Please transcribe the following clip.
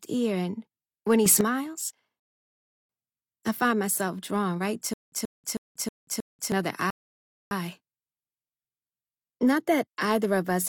ear, and when he smiles, I find myself drawn right to another eye. Not that either of us